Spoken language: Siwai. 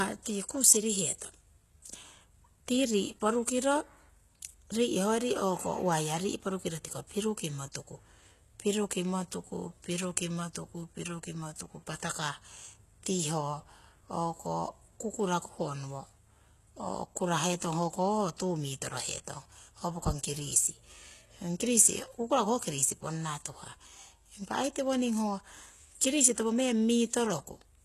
tii kuu sirihetong. Tii rii' porukiro rii' hoyori uwaiya porukiro tiko pirukimo tuku, pirukimo tuku patakah ti ho kukuraku honowo kurahku hokoho tuu mitorohetong ho pokong kirisi. ong kukuraku ho kirisi ponna tuhah, impa ai tiwoning ho kirisi mitoroku.